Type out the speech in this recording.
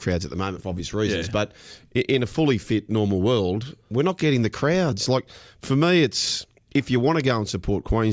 crowds at the moment for obvious reasons, yeah. but in a fully fit normal world, we're not getting the crowds. Like for me, it's if you want to go and support